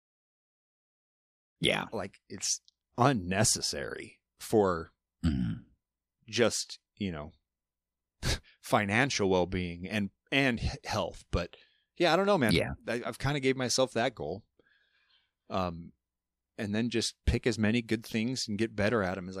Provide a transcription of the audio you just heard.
now, like yeah. Like it's unnecessary for mm-hmm. just, you know, financial well-being and and health, but yeah, I don't know, man. Yeah. I, have kind of gave myself that goal. Um and then just pick as many good things and get better at them as I